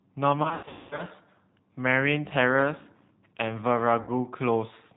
Norma Terrace Merryn Terrace and Veeragoo Close